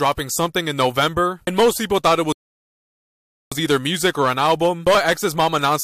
dropping something in November, and most people thought it was either music or an album, but X's mom announced